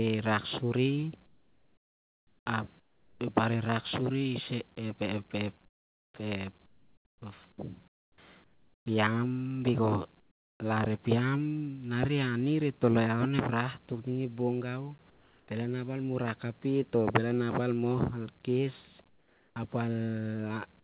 reh rak suri ep- yam, larep yam, di iani ireh toloi iau kating onep rah tuk tnging ibong gau. Bhel anap al murak kapit o- ool- khes al